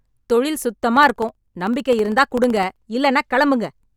தொழில் சுத்தமா இருக்கும், நம்பிக்கை இருந்தா கொடுங்க, இல்லென்னாக் கிளம்புங்க.